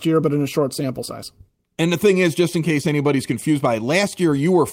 year, but in a short sample size. And the thing is, just in case anybody's confused by it, last year you were